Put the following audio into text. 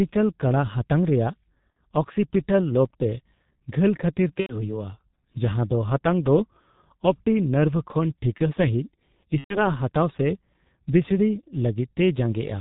cortical ᱠᱟᱬᱟᱜ ᱦᱟᱛᱟᱝ ᱨᱮᱭᱟᱜ ᱚᱠᱥᱤᱯᱤᱴᱟᱞ ᱞᱳᱵᱛᱮ ᱜᱷᱟᱹᱞ ᱠᱷᱟᱹᱛᱤᱨᱛᱮ ᱦᱩᱭᱩᱜᱼᱟ, ᱡᱟᱦᱟᱸ ᱫᱚ ᱦᱟᱛᱟᱝ ᱫᱚ ᱚᱯᱴᱤᱠ ᱱᱟᱨᱵᱷ ᱠᱷᱚᱱ ᱴᱷᱤᱠᱟᱹ ᱥᱟᱹᱦᱤᱡ ᱦᱟᱛᱟᱣ ᱥᱮ ᱵᱤᱥᱲᱤ ᱞᱟᱹᱜᱤᱫᱛᱮᱭ ᱡᱟᱸᱜᱮᱼᱟ